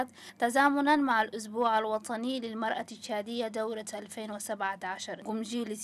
تزامنا مع الأسبوع الوطني للمرأة التشادية دورة 2017 قمجي